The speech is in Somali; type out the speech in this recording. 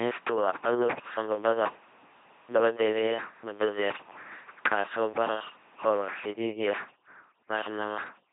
Neeftu waa cudur sanbabada daba-dheeraaday (mudda dheer) kaas oo barara oo cidhiidhiya marinnada